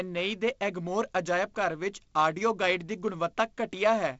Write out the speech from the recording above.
ਚੇਨੱਈ ਦੇ ਐਗਮੋਰ ਅਜਾਇਬ ਘਰ ਵਿੱਚ ਆਡੀਓ ਗਾਈਡ ਦੀ ਗੁਣਵੱਤਾ ਘਟੀਆ ਹੈ।